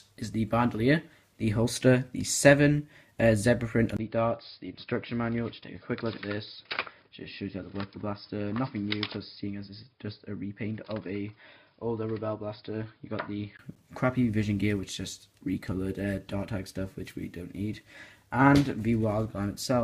is the bandolier, the holster, the seven uh, zebra print elite darts, the instruction manual. Just take a quick look at this. Just shows you how to work the blaster. Nothing new because seeing as this is just a repaint of a older Rebelle blaster. You got the crappy vision gear, which just recolored uh, dart tag stuff, which we don't need, and the wild glam itself,